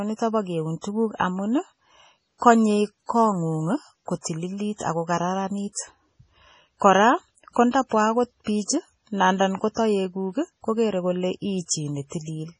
bo keun tukuk amun ii, konye kongung kotilit ak ko kararanit, kora ko ndabwa akot piich ii nandan ko toekuk ii, kokere kole i chi ne tilil.